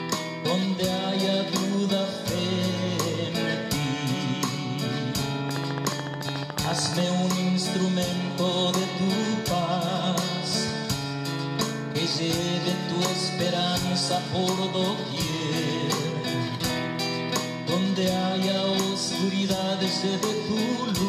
Donde haya duda, fe en ti. Hazme un instrumento de tu paz de tu esperanza por doquier Donde haya oscuridades de tu